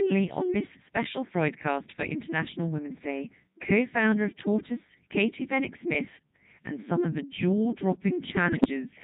on this special Freudcast for International Women's Day, co founder of Tortoise, Katie Vanneck-Smith, and some of the jaw dropping challenges